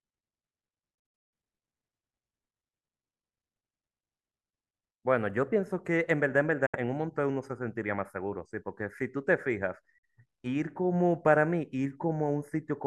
Bueno, yo pienso que en verdad, en verdad, en un monte uno se sentiría más seguro, sí, porque si tú te fijas, ir como, para mí, ir como a un sitio